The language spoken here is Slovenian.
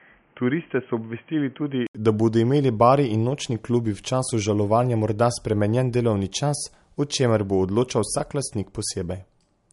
Turiste so obvestili tudi, da bodo imeli bari in nočni klubi v času žalovanja morda spremenjen delovni čas, o čemer bo odločal vsak lastnik posebej.